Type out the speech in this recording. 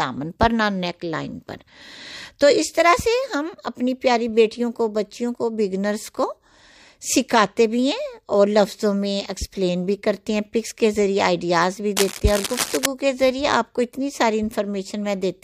दामन पर ना नेक लाइन पर तो इस तरह से हम अपनी प्यारी बेटियों को बच्चियों को बिगनर्स को सिखाते भी हैं और लफ्ज़ों में एक्सप्लेन भी करते हैं पिक्स के ज़रिए आइडियाज़ भी देते हैं और गुफ्तु के ज़रिए आपको इतनी सारी इन्फॉर्मेशन मैं देती